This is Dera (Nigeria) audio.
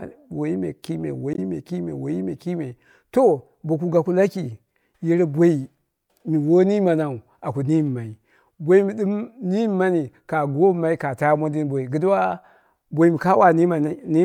woiyi me kime, woi yi me kime to boku gaku laki yere boi bo woi niimanau aka niimai boi mɨ dɨm niimani ka gommai ka ta modin boi kɨduwa boim ka wa niiman niim